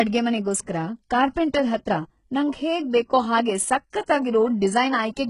ಅಡ್ಗೆಮನೆಗೋಸ್ಕರ carpenter ಹತ್ರ ನಂಗ್‌ ಹೇಗ್‌ ಬೇಕೋ ಹಾಗೇ ಸಖತ್ತಾಗಿರೋ ಡಿಸೈನ್‌